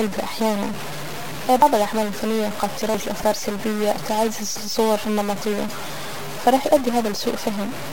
سلبي أحيانا، بعض الأعمال الفنية قد تروج لأفكار سلبية أو تعزز لصور نمطية، فراح يؤدي هذا لسوء فهم